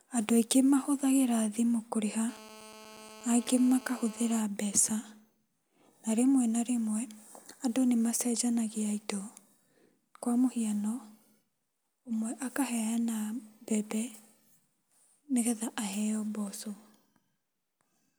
Andũ aingĩ mahũthagĩra thimũ kũrĩha, angĩ makahũthĩra mbeca na rĩmwe na rĩmwe andũ nĩmacenjanagia indo, kwa mũhuano, ũmwe akaheana mbembe nĩgetha aheo mboco.